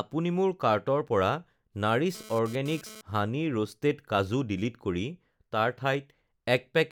আপুনি মোৰ কাৰ্টৰ পৰা নাৰিছ অৰ্গেনিকছ হানি ৰোষ্টেড কাজু ডিলিট কৰি তাৰ ঠাইত ১